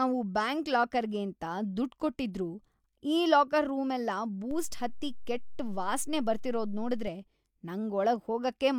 ನಾವು ಬ್ಯಾಂಕ್ ಲಾಕರ್‌ಗೇಂತ ದುಡ್ಡ್‌ ಕೊಟ್ಟಿದ್ರೂ ಈ ಲಾಕರ್ ರೂಮೆಲ್ಲ ಬೂಸ್ಟ್‌ ಹತ್ತಿ ಕೆಟ್ಟ್ ವಾಸ್ನೆ‌ ಬರ್ತಿರೋದ್ನೋಡುದ್ರೆ ‌ನಂಗ್ ಒಳಗ್‌ ಹೋಗಕ್ಕೇ